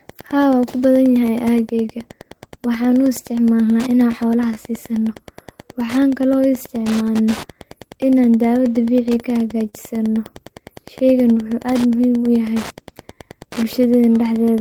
Haa wuu kubadan yahay aageyga waxan u isticmaalna inan xoolaha sii sano waxan kale oo u isticmaalna inan daawa dabici ka hagajisano sheygan wuxuu ad muhiim uyahay bulshadena dhaxdeeda